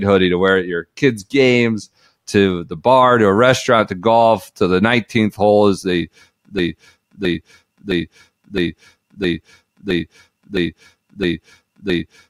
hoodie to wear at your kids' games, to the bar, to a restaurant, to golf, to the 19th hole as they